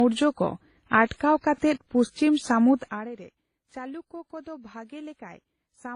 ᱢᱳᱨᱡᱚ ᱠᱚ ᱟᱴᱠᱟᱣ ᱠᱟᱛᱮᱫ ᱯᱩᱪᱷᱤᱢ ᱥᱟᱹᱢᱩᱫ ᱟᱹᱲᱮ ᱨᱮ ᱪᱟᱞᱩᱠᱠᱚ ᱠᱚᱫᱚ ᱵᱷᱟᱜᱮ ᱞᱮᱠᱟᱭ